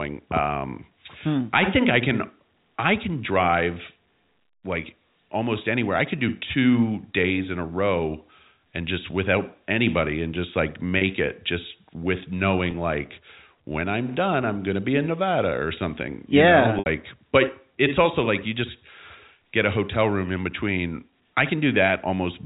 Um hmm. I think I can I can drive like almost anywhere. I could do two days in a row and just without anybody and just like make it just with knowing like when I'm done, I'm going to be in Nevada or something. Yeah. know? Like, but it's also like you just get a hotel room in between. I can do that almost